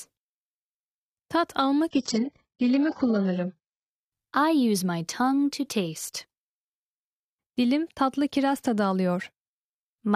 Tat almak için dilimi kullanırım. I use my tongue to taste. Dilim tatlı kiraz tadı alıyor. My